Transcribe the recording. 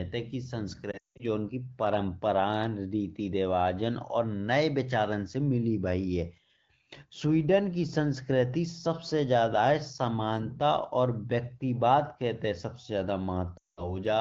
इत्ते की संस्कृति परंपरा नये विचारन और रीति रिवाज न से मिली भी है। स्वीडन की संस्कृति सबसे ज्यादा समानता और व्यक्ति वाद के इत्ते सबसे ज्यादा महत्व